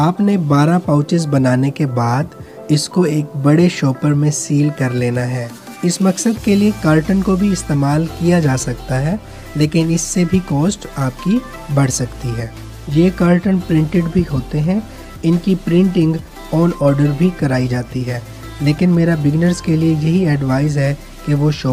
आपने 12 पाउचेस बनाने के बाद इसको एक बड़े शॉपर में सील कर लेना है इस मकसद के लिए कार्टन को भी इस्तेमाल किया जा सकता है लेकिन इससे भी कॉस्ट आपकी बढ़ सकती है ये कार्टन प्रिंटेड भी होते हैं इनकी प्रिंटिंग ऑन ऑर्डर भी कराई जाती है लेकिन मेरा बिगनर्स के लिए यही एडवाइस है कि वो